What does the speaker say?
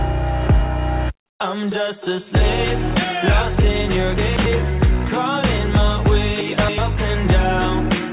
I'm just a slave, lost in your cave Crawling my way up and down,